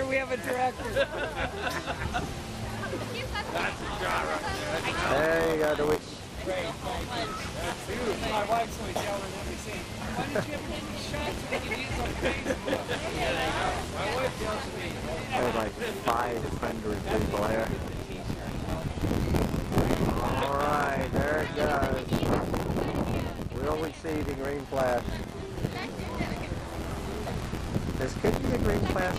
we have a director. That's a jar right there. There you go, DeWitt. Great, the whole bunch. My wife's always yelling at me saying, why don't you ever take shots we can use on Facebook? yeah, yeah. My yeah. wife yells at me. There are like 500 people here. All right, there it goes. We Real receding green flash. This could be a green flash